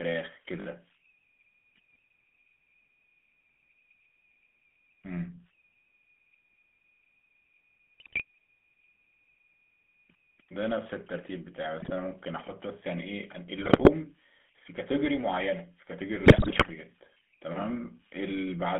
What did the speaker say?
فراخ كده امم ده نفس الترتيب بتاعي بس انا ممكن احط بس يعني ايه أن- اللحوم في كاتيجوري معينه في كاتيجوري اللي هي المشويات تمام اللي